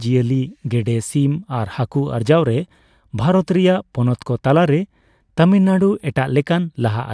ᱡᱤᱭᱟᱹᱞᱤ, ᱜᱮᱰᱮᱼᱥᱤᱢ ᱟᱨ ᱦᱟᱹᱠᱩ ᱟᱨᱡᱟᱣ ᱨᱮ ᱵᱷᱟᱨᱚᱛ ᱨᱮᱭᱟᱜ ᱯᱚᱱᱚᱛᱠᱚ ᱛᱟᱞᱟᱨᱮ ᱛᱟᱢᱤᱞᱱᱟᱲᱩ ᱮᱴᱟᱜᱞᱮᱠᱟᱱ ᱞᱟᱦᱟ